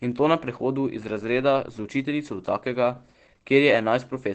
In to na prehodu iz razreda z učiteljico v takega, kjer je enajst